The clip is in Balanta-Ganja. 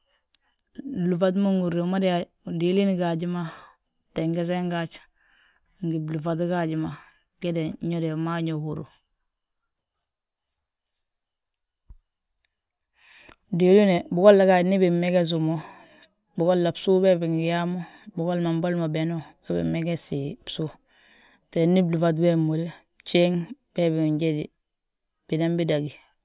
blúfat ma nhúrni mmada yaa, diliin gaaji ma, tengesen gaaj, ngi blúfat gaaji ma, ge de ñe gmaa gi ñe húru. Diliin we bigolla gaaj ndi bimmegesi wi mo, bigolla bsu bee bi bingi yaa mo bigol ma boli mo beno wee bimmegesti bsu. Te ndi blúfat bee mo de bjéŋ, bee binjédi, binan bidagí